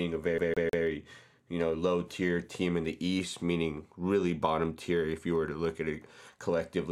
a very you know, low tier team in the East, meaning really bottom tier if you were to look at it collectively